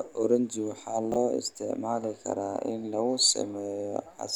oranji waxaa loo isticmaali karaa in lagu sameeyo casiir